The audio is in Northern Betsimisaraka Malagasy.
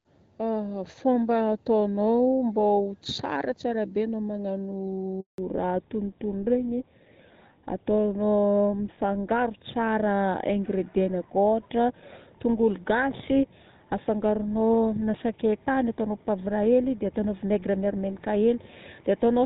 Fomba ataonao mbô ho tsaratsara be anao magnano raha atonotono regny, ataonao mifangaro tsara ingrédient-nao. Ôhatra, tongolo gasy afangaronao amina sakaitany, ataonao poivre hely dia ataonao vinaigre miharo menaka hely, dia ataonao